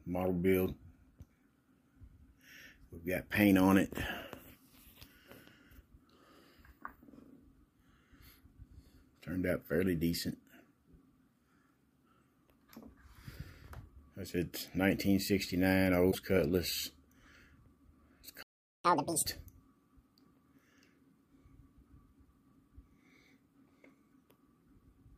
model build. We've got paint on it. Turned out fairly decent. I said 1969 Olds Cutlass. It's called the Beast.